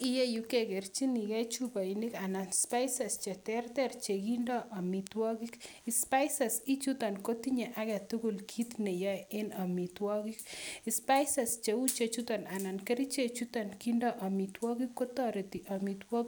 ireyu kegerjininge chuboinik anan spices che ter ter che kichoben amitwogik. Spices ichuton kotinye age tugul kit ne yoe en amitwogik. Spices cheu ichechuton anan kerichechuto kindo amitwogik, kotoreti amitwogiik